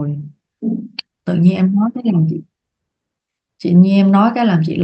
tự nhiên em nói cái làm chị chị nhiên em nói cái làm chị